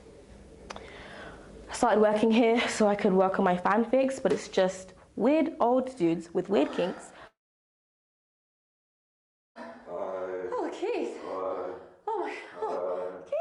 I started working here so I could work on my fanfics, but it's just weird old dudes with weird kinks oh, Keith. Oh my God,